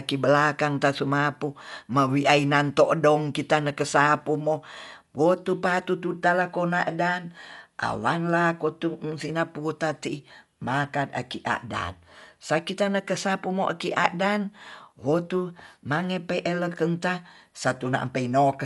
aki belakang tasu mapu mawi nanto dong kita nekesapumo wotu pa tututala kona dang awala kotu musina putar ti'i maka eki adan sakina nekespu moki adan hotu mangepe elekenta satu na epeine